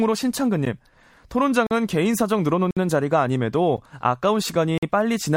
신창근님, 토론장은 개인 사정 늘어놓는 자리가 아님에도 아까운 시간이 빨리